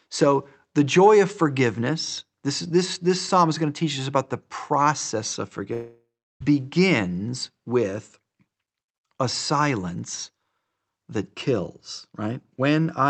So the joy of forgiveness this, this, this psalm is going to teach us about the process of forgiveness. Begins with a silence that kills, right? When I